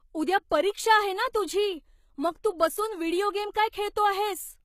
उद्या परीक्षा आहे ना तुझी, मग तू बसून व्हिडिओ गेम काय खेळतो आहेस?